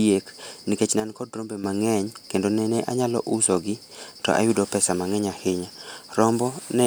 diek nikech ne an kod rombe mang'eny kendo nene anyalo usogi to ayudo pesa mang'eny ahinya. Rombo ne